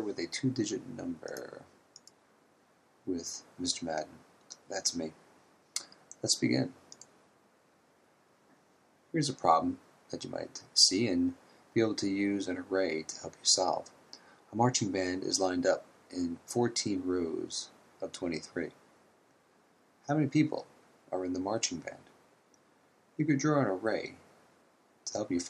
with a two-digit number with Mr. Madden. That's me. Let's begin. Here's a problem that you might see and be able to use an array to help you solve. A marching band is lined up in 14 rows of 23. How many people are in the marching band? You could draw an array to help you